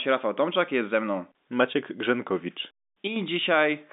się Rafał Tomczak, jest ze mną Maciek Grzenkowicz. I dzisiaj